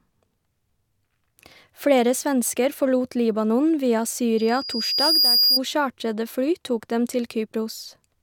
Flere svensker forlot Libanon via Syria torsdag, der to chartrede fly tok dem til Kypros.